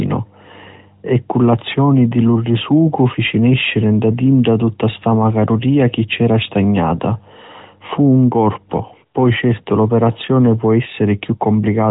chi cu l'azioni di lu risucu fici nesciri di ddà dintra tutta la macaruria chi c'era stagnata. Fu un corpu. Poi certu l'operazioni po essiri chiù cumplicata